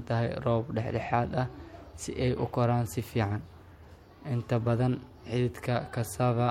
tahay roob dhexdhexaad ah si ay u koraan si fiican. Inta badan, xididka cassava